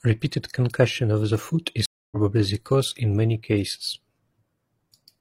Repeated concussion of the foot is probably the cause in many cases.